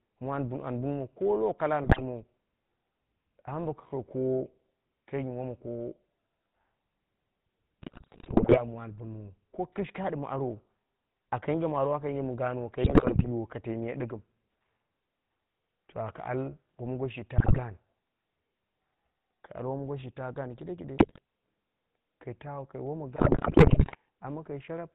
mu wani bun ani bunmowo ko la kalla an bun mowo. Amma bo ka kakoko kai gɨn woma koowo, to wallahi mu wani bunmo wou ko kishikaɗi mɨ arwo aka yinge mɨ arwo aka yinge mɨ gaanwou, kai yinge moi biwo ka tai miya ɗɨgɨm. To aka al womongi shi ta gaan, aka al womongo shi ta gaan kɨɗekɨɗe ka ta ka gomna gaan kiɗekiɗe ammo kai